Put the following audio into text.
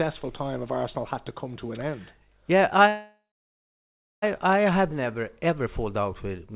time of Arsenal had to come to an end? Yeah, I, I have never ever fallen out with